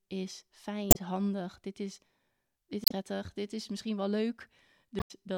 is fijn, handig, dit is, dit prettig, dit is misschien wel leuk. Dus dat